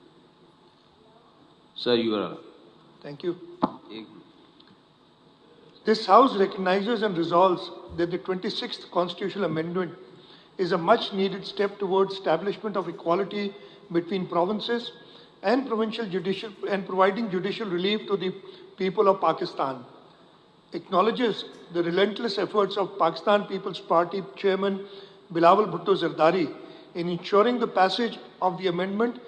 Sir, you are. Thank you. This House recognizes and resolves that the 26th Constitutional Amendment is a much needed step towards establishment of equality between provinces and provincial judicial and providing judicial relief to the people of Pakistan. Acknowledges the relentless efforts of Pakistan People's Party Chairman Bilawal Bhutto Zardari in ensuring the passage of the amendment